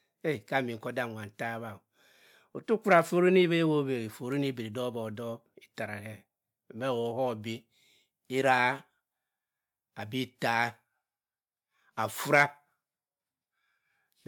heh hamin kwo oda nwa ntawa oto kwara ifohr ni ewehowek ifoh-ni wuru biri idowo odop itera here beh ohop beh ohop bi yera abi-ita afra